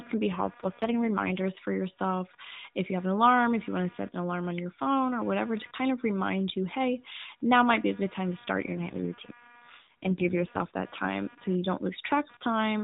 can be helpful. Setting reminders for yourself. If you have an alarm, if you want to set an alarm on your phone or whatever to kind of remind you, hey, now might be a good time to start your nightly routine and give yourself that time so you don't lose track of time